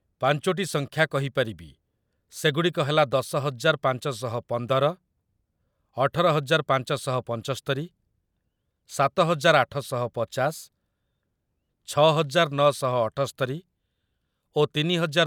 ପାଞ୍ଚୋଟି ସଂଖ୍ୟା କହି ପାରିବି, ସେଗୁଡ଼ିକ ହେଲା ଦଶ ହଜାର ପାଞ୍ଚଶହ ପନ୍ଦର, ଅଠର ହଜାର ପାଞ୍ଚଶହ ପଞ୍ଚସ୍ତରୀ, ସାତ ହଜାର ଆଠ ଶହ ପଚାଶ, ଛଅ ହଜାର ନଅ ଶହ ଅଠସ୍ତରି ଓ ତିନି ହଜାର